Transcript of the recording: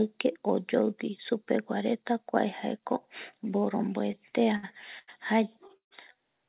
oyoupi supegua reta kua jaeko mboromboetea jae